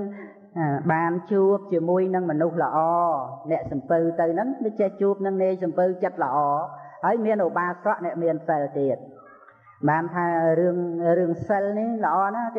បានជួបជាមួយនឹងមនុស្សល្អអ្នកសំពើទៅហ្នឹងវាចេះជួបនឹងនាយសំពើចិត្តល្អហើយមានឧបាសកអ្នកមានសិលទៀតបានថារឿងរឿងសិលនេះល្អណាស់